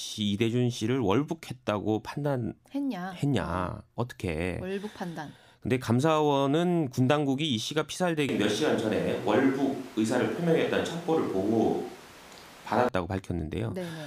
씨, 이대준 씨를 월북했다고 판단했냐? 했냐? 어떻게? 월북 판단. 근데 감사원은 군 당국이 이 씨가 피살되기 몇 시간 전에 월북 의사를 표명했다는 첩보를 보고 받았다고 밝혔는데요. 네네. 네.